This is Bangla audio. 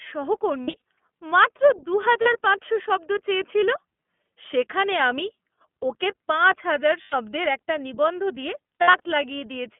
সহকর্মী মাত্র দুহাজার পাঁচশো শব্দ চেয়েছিল সেখানে আমি ওকে পাঁচ হাজার শব্দের একটা নিবন্ধ দিয়ে তাক লাগিয়ে দিয়েছিলাম।